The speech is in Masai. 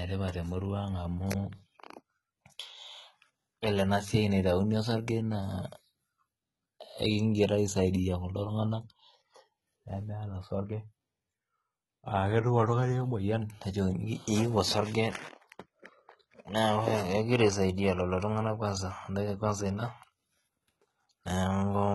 enitipat temurua ang amu ore enasiai naitawuni osarge naa ekigira aisaidia kulo tung'ana lemeeta osarge aa ketum oltung'ani emoyian nejokini eyieu osarge ekigira aisaidia lelo tung'ana kwanza enetipat